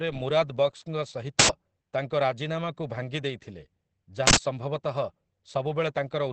Murad ବକ୍ସଙ୍କ ସହିତ ତାଙ୍କ ରାଜିନାମାକୁ ଭାଙ୍ଗି ଦେଇଥିଲେ, ଯାହା ସମ୍ଭବତଃ ସବୁବେଳେ ତାଙ୍କର